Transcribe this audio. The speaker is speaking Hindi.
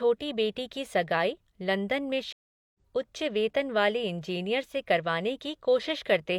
छोटी बेटी की सगाई लंदन में उच्च वेतन वाले इंजीनियर से करवाने की कोशिश करते